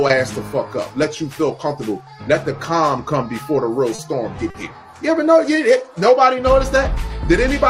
ass to fuck up. Let you feel comfortable. Let the calm come before the real storm get here. You ever know? You, it, nobody noticed that. Did anybody